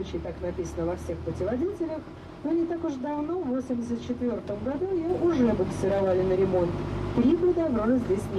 случае, так написано во всех путеводителях, но не так уж давно, в 84 году, ее уже буксировали на ремонт. Три года Аврора здесь